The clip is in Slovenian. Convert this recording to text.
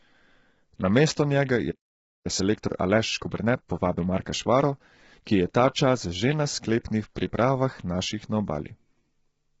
Namesto njega je selektor Aleš Škoberne povabil Marka Švaro, ki je ta čas že na sklepnih pripravah naših na Obali.